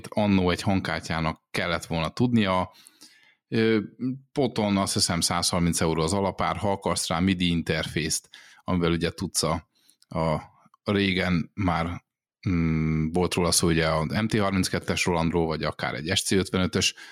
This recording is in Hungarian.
annó egy hangkártyának kellett volna tudnia. Poton azt hiszem 130 euró az alapár, ha akarsz rá MIDI interfészt, amivel ugye tudsz a, a régen már mm, volt róla szó ugye az MT32-es Rolandról, vagy akár egy SC55-ös